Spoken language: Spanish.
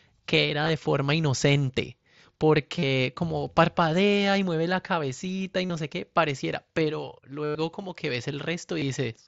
que era de forma inocente, porque como parpadea y mueve la cabecita y no sé qué, pareciera, pero luego como que ves el resto y dices,